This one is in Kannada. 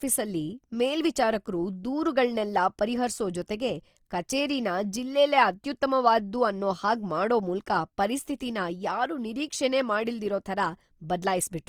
ಆಫೀಸಲ್ಲಿ ಮೇಲ್ವಿಚಾರಕ್ರು ದೂರ್‌ಗಳ್ನೆಲ್ಲ ಪರಿಹರ್ಸೋ ಜೊತೆಗೆ ಕಚೇರಿನ ಜಿಲ್ಲೆಲೇ ಅತ್ಯುತ್ತಮ್ವಾದ್ದು ಅನ್ನೋ ಹಾಗ್‌ ಮಾಡೋ ಮೂಲ್ಕ ಪರಿಸ್ಥಿತಿನ ಯಾರೂ ನಿರೀಕ್ಷೆನೇ ಮಾಡಿಲ್ದಿರೋ ಥರ ಬದ್ಲಾಯಿಸ್ಬಿಟ್ರು.